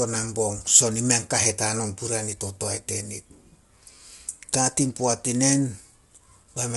ona bong, son enit i mei a tuan kahet hanon puria nit o toae tenit. Ka tin poat inen bai